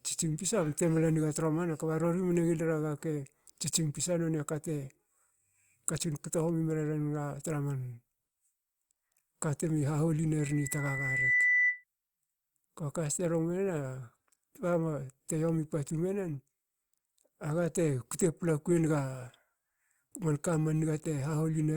tsitsing pisa bte mla niga tromanna kba rori mne ngilera gake tsitsing pisa nonia kate katsin kto homi mreren ga tra man katme haholi neren i tagaga rek. ka- ka has ter rong menen ba te yomi patu menen aga te kute paplaku enaga man ka man niga te haholi